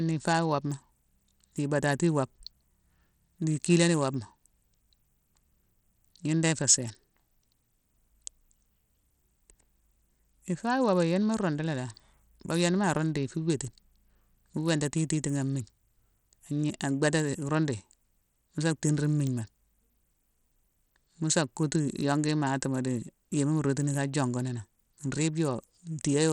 ni ifa wobma, di ibatati iwobma, di ikilone iwobma, yune dan ifé sééne. Ifa wobé, yune mu rundu la dan. Pabia ni ma rundu yi, ifu wétine. Mu wénetatiti tiitane an migne. Igni-bétati yi-rundu yi, mu sa tinrine mmigne mune, musa kutu iyongu imati di-i yéma mu rotini ka jonguni nangh; nriibe yo, ntiyé yo.